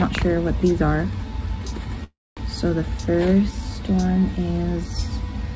not sure what these are. So the first one is